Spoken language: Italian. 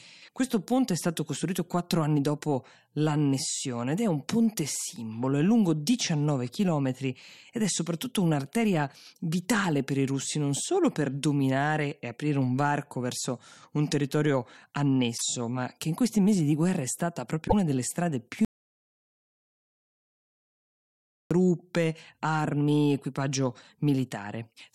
Questo ponte è stato costruito quattro anni dopo l'annessione ed è un ponte simbolo, è lungo 19 km ed è soprattutto un'arteria vitale per i russi, non solo per dominare e aprire un varco verso un territorio annesso, ma che in questi mesi di guerra è stata proprio una delle strade più truppe, armi, equipaggio militare.